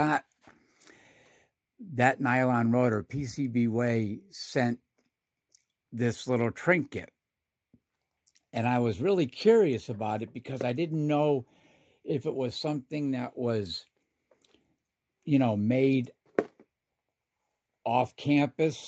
got that nylon rotor, way sent this little trinket. And I was really curious about it because I didn't know if it was something that was, you know, made off campus,